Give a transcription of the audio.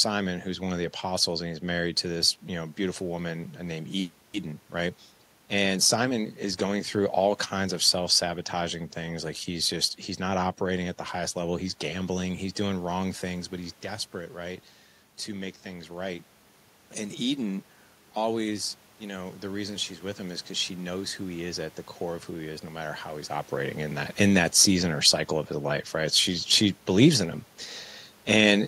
Simon, who's one of the apostles, and he's married to this, you know, beautiful woman uh, named Eden, right? And Simon is going through all kinds of self sabotaging things. Like he's just, he's not operating at the highest level. He's gambling, he's doing wrong things, but he's desperate, right, to make things right. And Eden always you know the reason she's with him is because she knows who he is at the core of who he is no matter how he's operating in that in that season or cycle of his life right she she believes in him and